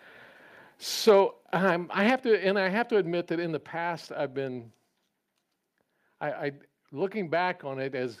So um, I have to, and I have to admit that in the past I've been, I, I looking back on it as